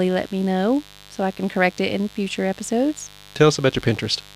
let me know so I can correct it in future episodes. Tell us about your Pinterest.